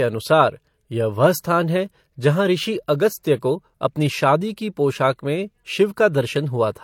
अनुसार, यह वह स्थान है जहाँ ऋषि अगस्त्य को अपनी शादी की पोशाक में शिव का दर्शन हुआ